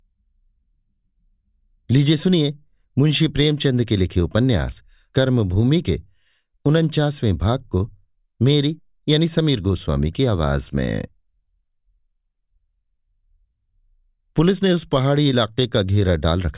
लीजिए सुनिए मुंशी प्रेमचंद के लिखे उपन्यास कर्मभूमि के उनचासवें भाग को मेरी यानी समीर गोस्वामी की आवाज में पुलिस ने उस पहाड़ी इलाके का घेरा डाल रखा